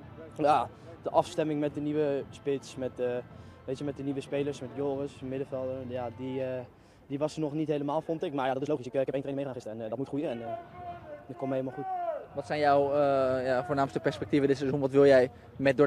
ja, de afstemming met de nieuwe spits, met de, weet je, met de nieuwe spelers, met Joris, middenvelder, ja, die, eh, die was er nog niet helemaal, vond ik. Maar ja, dat is logisch. Ik, ik heb één training meegedaan gisteren en dat moet groeien en dat komt helemaal goed. Wat zijn jouw ja, voornaamste perspectieven dit seizoen? Wat wil jij met Dort